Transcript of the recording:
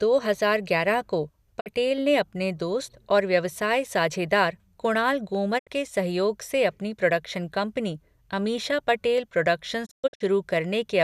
दो हजार ग्यारह को, पटेल ने अपने दोस्त और व्यवसाय साझेदार, कुणाल गूमर के सहयोग से अपनी production company, Ameesha Patel productions को शुरू करने के